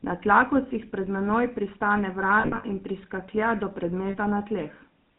Na tlakovcih pred menoj pristane vrana in priskaklja do predmeta na tleh.